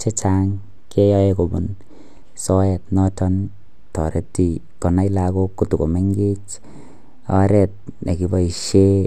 chechang keyae kobun soet noton kotareti konai lakwet kotakomengech oret nekibaishen